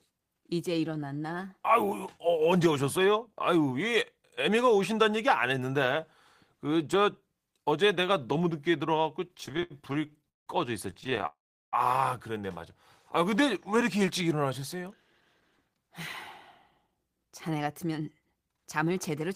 이제 일어났나? 아유 어, 언제 오셨어요? 아유 이 애미가 오신다는 얘기 안 했는데 그 저 어제 내가 너무 늦게 들어가고 집에 불이 꺼져 있었지. 아 그랬네 맞아. 아 근데 왜 이렇게 일찍 일어나셨어요? 자네 같으면 잠을 제대로